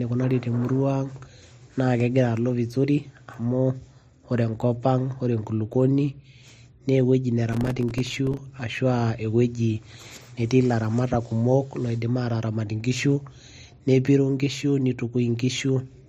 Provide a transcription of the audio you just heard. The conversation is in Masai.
eneikunari temurua ang' naa kegira alo vizuri amu ore enkop ore enkulupuoni naa ewueji neramati nkishu ashu aa ewueji netii ilaramatak kumok, loidim aataramat nkishu, nepiru nkishu, nitukui nkishu,